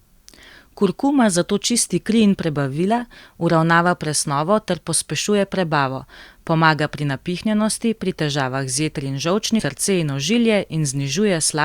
Kurkuma zato čisti kri in prebavila, uravnava presnovo ter pospešuje prebavo, pomaga pri napihnjenosti, pri težavah z jetri in žolčnikom, srce in ožilje in znižuje slab